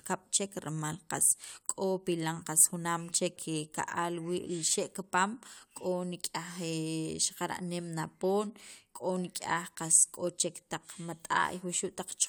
chek rimal qas k'o pilan junaam chek ka'al wii' xe' kipaam k'o nik'yaj e nem na poon, k'o nik'yaj qas k'o chek taq mat'a'y wuxu' taq